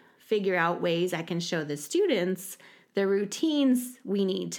figure out ways I can show the students the routines we need to